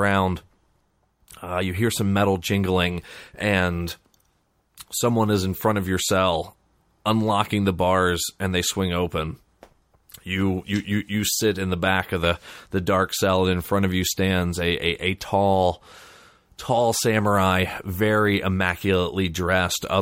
ground uh, you hear some metal jingling and someone is in front of your cell unlocking the bars and they swing open you, you you you sit in the back of the the dark cell, and in front of you stands a a, a tall tall samurai, very immaculately dressed, other